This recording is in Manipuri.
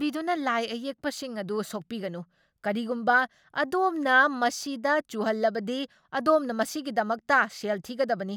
ꯆꯥꯟꯕꯤꯗꯨꯅ ꯂꯥꯏ ꯑꯌꯦꯛꯄꯁꯤꯡ ꯑꯗꯨ ꯁꯣꯛꯄꯤꯒꯅꯨ! ꯀꯔꯤꯒꯨꯝꯕ ꯑꯗꯣꯝꯅ ꯃꯁꯤꯗ ꯆꯨꯍꯜꯂꯕꯗꯤ, ꯑꯗꯣꯝꯅ ꯃꯁꯤꯒꯤꯗꯃꯛꯇ ꯁꯦꯜ ꯊꯤꯒꯗꯕꯅꯤ꯫